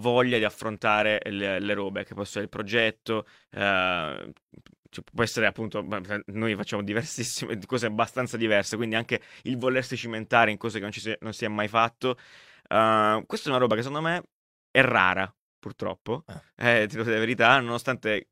voglia di affrontare le, le robe, che può essere il progetto, eh, può essere appunto, noi facciamo diversissime cose abbastanza diverse, quindi anche il volersi cimentare in cose che non, si, non si è mai fatto. Uh, questa è una roba che secondo me è rara, purtroppo, eh. eh, ti dico la verità, nonostante